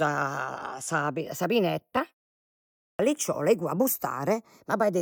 a a sa a sa pineta Vallicciola igue a bustare, m'abbaidesi